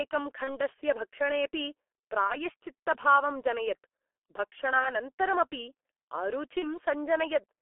खण्डस्य भक्षणेऽपि प्रायश्चित्तभावं जनयत्, भक्षणानन्तरमपि अरुचिं सञ्जनयद्